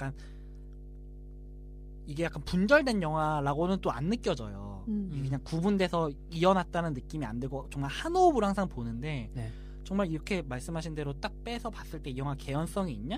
이게 약간 분절된 영화라고는 또 안 느껴져요. 음. 그냥 구분돼서 이어났다는 느낌이 안 들고 정말 한 호흡을 항상 보는데 네. 정말 이렇게 말씀하신 대로 딱 빼서 봤을 때 이 영화 개연성이 있냐?